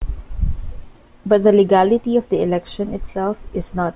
But the legality of the election itself is not